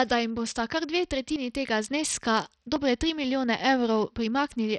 da jim bosta kar dve tretjini tega zneska, dobre tri milijone evrov, primaknili